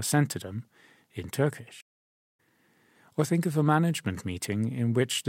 sent to them in Turkish. Or think of a management meeting in which the